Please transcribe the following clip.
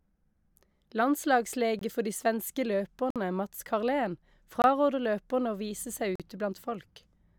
Landslagslege for de svenske løperne, Mats Carlén, fraråder løperne å vise seg ute blant folk.